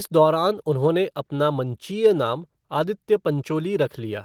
इस दौरान उन्होंने अपना मंचीय नाम आदित्य पंचोली रख लिया।